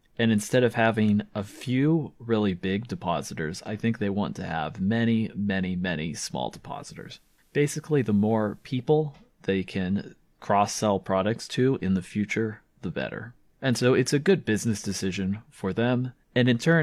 and instead of having a few really big depositors, I think they want to have many, many, many small depositors. Basically, the more people they can cross sell products to in the future, the better. And so it's a good business decision for them. And in turn,